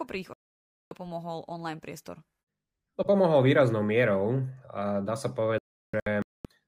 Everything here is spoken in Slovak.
pri ich dopomohol online priestor? To pomohol výraznou mierou. A dá sa povedať, že